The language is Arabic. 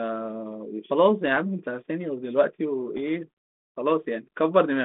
آه وخلاص يا عم انت سينيور دلوقتي وايه خلاص يعني كبر دماغك